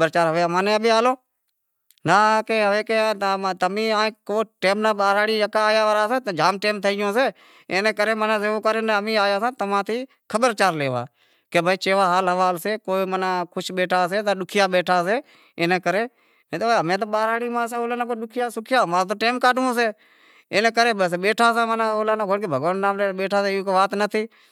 خبرچار ہوئے تو ہوے ماں نے تو ابھیں ہالو، تو کہیں ناں تمہیں بہراڑی یکا ٹیم تھئی گیو شے ایں نے کرے زیوو کر امیں تماں سیں خبر چار لیوا آیا کہ بھائی کیوا حال سیں کوئی خوش بیٹھا سے یا ڈوکھیا بیٹھا سے اینے کرے، امیں تو بہراڑی ماہ سیں تو انیں کرے امیں تو ڈوکھیا سوکھیا امیں تو ٹیم کاڈھووں سے اینے کرے ماناں بیٹھا ساں ماناں اولاں ناں وڑے بھگوان رو نام لے بیٹھاساں ایوی کو وات نتھی